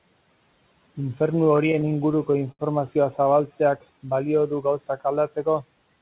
Infernu horien inguruko informazioa zabaltzeak balio du gauzak aldatzeko?